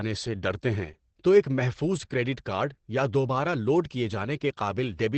سے ڈرتے ہیں، تو ایک محفوظ کریڈٹ کارڈ یا دوبارہ لوڈ کیے جانے کے قابل ڈیبٹ